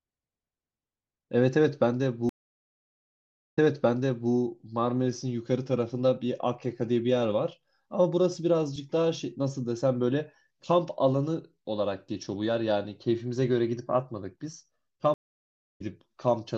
Evet evet ben de bu Marmaris'in yukarı tarafında bir Akyaka diye bir yer var. Ama burası birazcık daha şey, nasıl desem böyle kamp alanı olarak geçiyor bu yer. Yani keyfimize göre gidip atmadık biz. Kamp gidip kamp